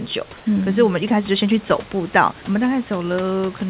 久。可是我们一开始就先去走步道，我们大概走了可